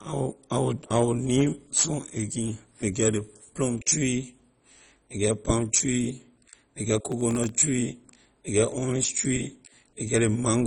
I’ll i’ll i’ll name some again ley get ley plum tree ley get palm tree ley get coconut tree ley get orange tree ley get ley mango